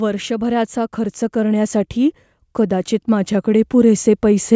वर्षभराचा खर्च करण्यासाठी कदाचित माझ्याकडे पुरेसे पैसे